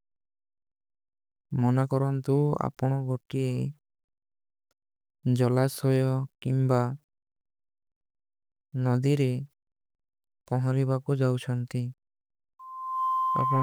ମନା କରନ୍ତୁ ଆପନୋଂ ବୋଟକେ ଜଲାଶ ହୋଯୋ କିମ୍ବା ନଦୀରେ। ପହଲିବା କୋ ଜାଉଶାନତୀ ଆପନୋଂ